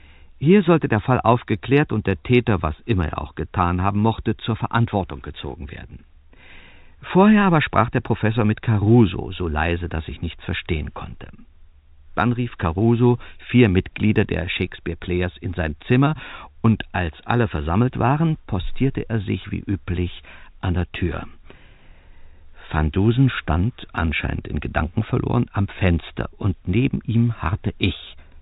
Hier sollte der Fall aufgeklärt und der Täter, was immer er auch getan haben mochte, zur Verantwortung gezogen werden. Vorher aber sprach der Professor mit Caruso, so leise, dass ich nichts verstehen konnte. Dann rief Caruso vier Mitglieder der Shakespeare Players in sein Zimmer, und als alle versammelt waren, postierte er sich wie üblich an der Tür. Van Dusen stand, anscheinend in Gedanken verloren, am Fenster, und neben ihm harrte ich